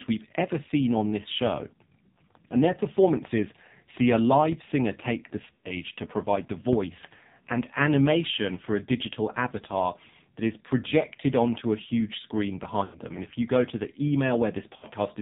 we've ever seen on this show. And their performances see a live singer take the stage to provide the voice and animation for a digital avatar that is projected onto a huge screen behind them. And if you go to the email where this podcast